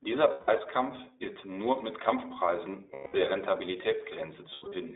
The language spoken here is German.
Dieser Preiskampf ist nur mit Kampfpreisen der Rentabilitätsgrenze zu gewinnen.